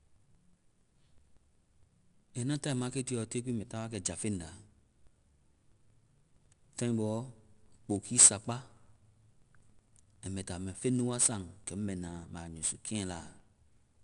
and ŋna táe makitiɛɔ téegbi mbɛ táa jafeŋ nda, táai bɔɔ mbɛ kpookii sakpa. and mbɛ mbɛ feŋ nu wa saŋ kɛmu mbɛ naã la mbɛ a usu keŋɛ la.